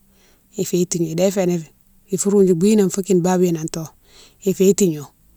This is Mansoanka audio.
ifé tigné idé fénan ifou roume dji binan fou kine babiyone anto ifiyé tigno,